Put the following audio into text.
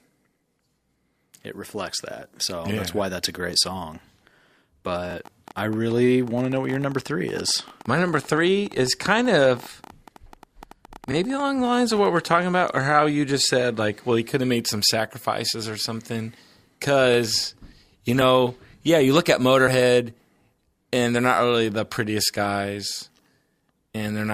it reflects that. So yeah. that's why that's a great song. But I really want to know what your number three is. My number three is kind of maybe along the lines of what we're talking about, or how you just said, like, well, he could have made some sacrifices or something. Because, you know, yeah, you look at Motorhead and they're not really the prettiest guys and they're not